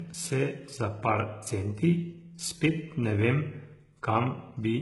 se za par centi, spet ne vem, kam bi